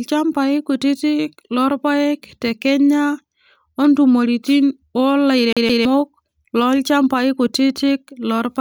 ilchampai kutitik loorpaek te kenya, ontumoritin oolairemok loolchampai kutitik loorpaek.